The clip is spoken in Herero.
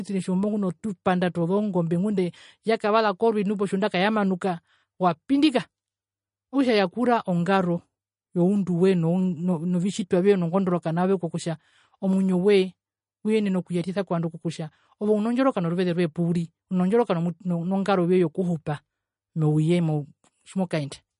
mitiri tjijombo nguna otupanda tozongombe ngunde yakavaza korui nu potjunda kayamanaka wapindika, okutja yakura ongaro youndu woye novitjitwa vyoye nongondoroka naove kokutja omuinjo woye uyenene okuyarisa kovandu kokutja ove una ondjoroka noruveze rwoye pu uri, una ondjoroka nongaro yoye yokuhupa mouye tjimokaenda.